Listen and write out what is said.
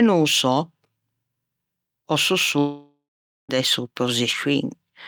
no o so, pòsso de sopposiscioin.